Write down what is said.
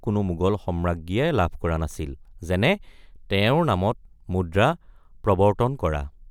কোনো মোগল সম্ৰাজ্ঞীয়ে লাভ কৰা নাছিল, যেনে তেওঁৰ নামত মুদ্ৰা প্ৰৱৰ্তন কৰা।